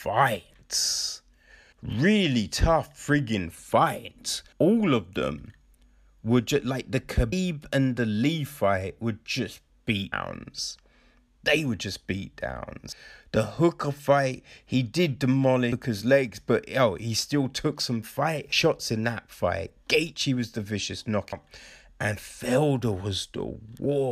fights. Really tough friggin' fights. All of them were just like the Khabib and the Lee fight were just beatdowns. They were just beatdowns. The hooker fight, he did demolish Hooker's legs, but oh, he still took some fight shots in that fight. Gaethje was the vicious knockout, and Felder was the war.